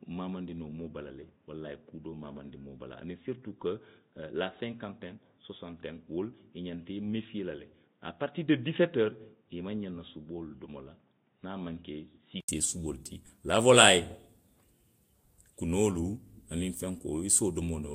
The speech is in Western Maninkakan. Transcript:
Maamandi noo moo bala le. Walla a ye kuu maamandi moo bala, aniŋ surutu ko, o. laa senkanteeni, sosanteeni, wolu, i ňantai meefiyee la le. Aa paaritiiri de diiseteeri. i maŋ ňaŋ na suboolu domo la, niŋ a maŋ ke siisee suboolu ti, laa wolaayi. Kunoolu aniŋ fenkoo, i se wo domo noo